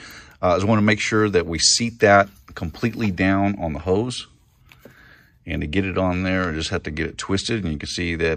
uh, is wanna make sure that we seat that completely down on the hose. And to get it on there, I just have to get it twisted. And you can see that